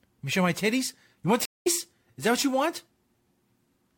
me show my titties. You want titties? Is that what you want?